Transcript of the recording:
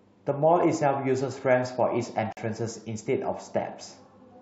the mall itself uses ramps for its entrances instead of steps